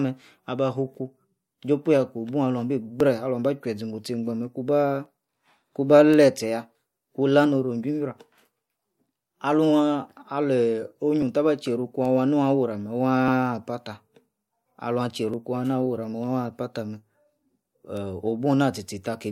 mer aba fuku jopoya ko-obu alu abi mostoie egbe kua ba latie ya ku-ba la noro-ijri jra alu onyu aba teru iku awa no-awa oru amah apa ta alu atie yeru ku awa nu aworo amah apa tame obu nah-tie ta ki